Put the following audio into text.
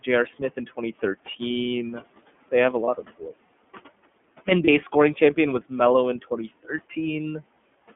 J.R. Smith in 2013. They have a lot of awards. NBA scoring champion was Melo in 2013.